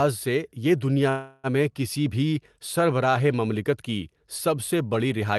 سے، یہ دنیا میں کسی بھی سربراہ مملکت کی سب سے بڑی